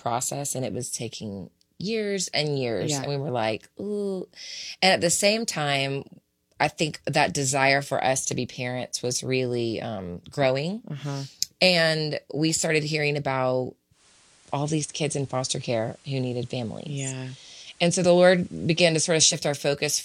process, and it was taking years and years. And we were like, ooh. And at the same time, I think that desire for us to be parents was really um, growing. Uh-huh. And we started hearing about all these kids in foster care who needed families. Yeah. And so the Lord began to sort of shift our focus